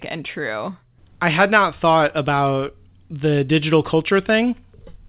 and true. I had not thought about the digital culture thing